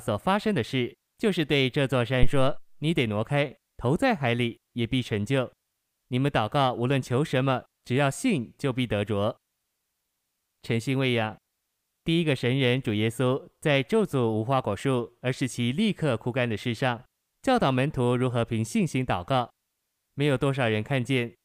所发生的事，就是对这座山说：“你得挪开，投在海里，也必成就。”你们祷告，无论求什么，只要信，就必得着。诚心喂养，第一个神人主耶稣在咒诅无花果树而使其立刻枯干的事上，教导门徒如何凭信心祷告。没有多少人看见